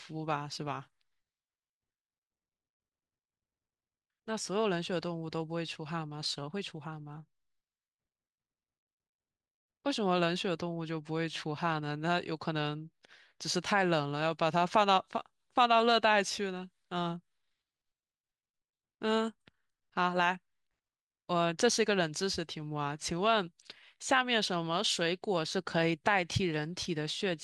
肤吧，是吧？那所有冷血动物都不会出汗吗？蛇会出汗吗？为什么冷血动物就不会出汗呢？那有可能只是太冷了，要把它放到放放到热带去呢？嗯嗯，好，来。我这是一个冷知识题目啊，请问下面什么水果是可以代替人体的血